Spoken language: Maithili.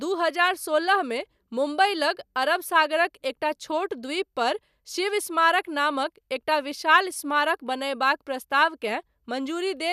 दू हजार सोलहमे मुम्बइ लग, अरब सागरक एकटा छोट द्वीपपर, शिव स्मारक नामक, एकटा विशाल स्मारक बनयबाक प्रस्तावकेँ, मञ्जूरी देल